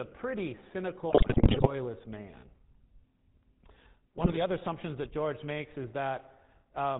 pretty cynical and joyless man. One of the other assumptions that George makes is that, um,